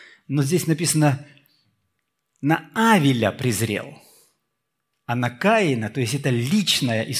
Но здесь написано «на Авеля презрел». А на Каина, то есть это личная